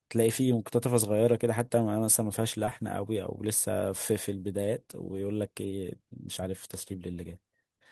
تلاقي فيه مقتطفة صغيرة كده حتى ما- مثلا ما فيهاش لحن قوي او لسه في في البدايات ويقول لك ايه مش عارف تسريب للي